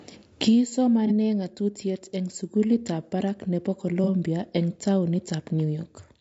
Kii somanee ng'atutiet eng sukulit ab barak nebo Colombia eng taunit ab New York